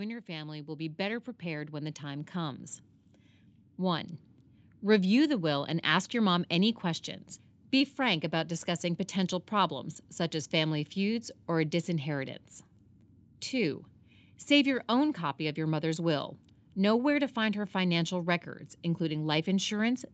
and your family will be better prepared when the time comes. 1. Review the will and ask your mom any questions. Be frank about discussing potential problems, such as family feuds or a disinheritance. 2. Save your own copy of your mother's will. Know where to find her financial records, including life insurance,